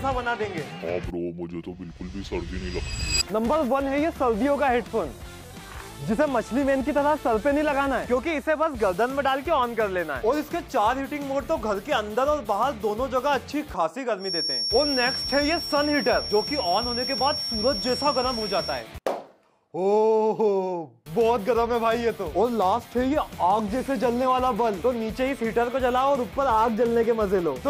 बना देंगे ब्रो हाँ मुझे तो बिल्कुल भी सर्दी नहीं लगती नंबर वन है ये सर्दियों का हेडफोन जिसे मछली मैन की तरह सर पे नहीं लगाना है क्योंकि इसे बस गर्दन में डाल के ऑन कर लेना है और इसके चार हीटिंग मोड तो घर के अंदर और बाहर दोनों जगह अच्छी खासी गर्मी देते हैं और नेक्स्ट है ये सन हीटर जो कि ऑन होने के बाद सूरज जैसा गर्म हो जाता है ओहो बहुत गर्म है भाई ये तो और लास्ट है ये आग जैसे जलने वाला बल तो नीचे इस हीटर को जलाओ और ऊपर आग जलने के मजे लो तो